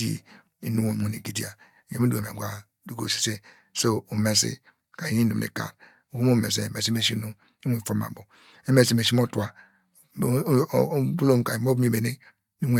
gidi inum nu wor mu wane gidia, ina nu me duko mam mi gua duko sise iso umesi ka iyin inum nu ikar owey mo mese umesi mu esi mo tua dor ovulom ka imovu nu mi mene nu mi